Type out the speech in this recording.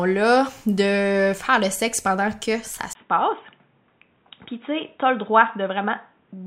de faire le sexe pendant que ça se passe. Puis, tu sais, t'as le droit de vraiment